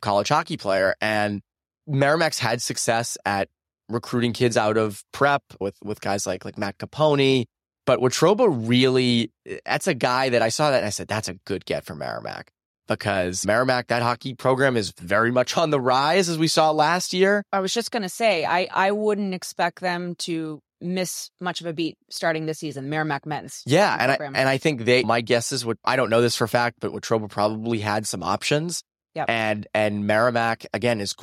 college hockey player. And Merrimack's had success at recruiting kids out of prep with, with guys like, like Matt Capone. But Watroba really, that's a guy that I saw that and I said, that's a good get for Merrimack because Merrimack, that hockey program is very much on the rise as we saw last year. I was just going to say, I, I wouldn't expect them to miss much of a beat starting this season, Merrimack Men's. Yeah. And I, and I think they, my guess is what, I don't know this for fact, but Watroba probably had some options. Yep. And, and Merrimack again is